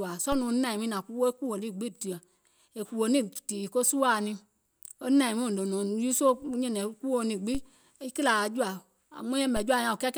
sɔ̀ȧȧ, sɔɔ̀ nɔŋ nȧìŋ wii nȧŋ kuwo kùò lii gbiŋ dìì, è kùwò niìŋ dìì ko suȧuŋ niìŋ, wɔŋ nȧìŋ wiiŋ wò nɔ̀ŋ uusu wo nyɛ̀nɛ̀ŋ e kuòuŋ nii gbiŋ e kìlȧ aŋ jɔ̀ȧ, maŋ yɛ̀mɛ̀ aŋ jɔ̀ȧuŋ nyȧŋ wò kɛkɛ̀